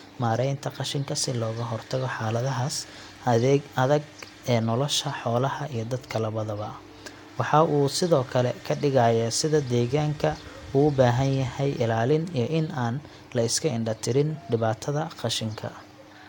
maaraynta qashinka si looga hortago xaaladahaas adag ee nolosha xoolaha iyo dadka labadaba. Waxa uu sidoo kale ka digayaa sida deegaanka ugu baahan yahay ilaalin iyo in aan la iska indha tirin dhibaatada qashinka.